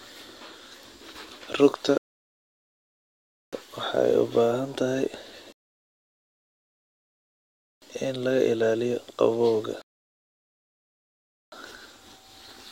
Rugta waxay u baahan tahay in laga ilaaliyo qabowga.